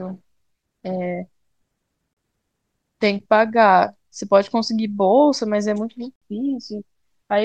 eh, tem que pagar. Você pode conseguir bolsa, mas é muito difícil. Aí